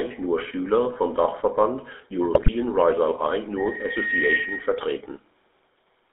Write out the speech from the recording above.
Nur Schüler vom Dachverband „European Risale-i Nur Association“ vertreten.